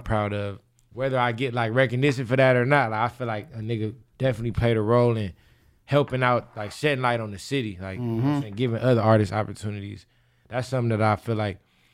proud of. Whether I get like recognition for that or not, like, I feel like a nigga definitely played a role in helping out, like shedding light on the city, like mm-hmm. you know mm-hmm. giving other artists opportunities. That's something that I feel like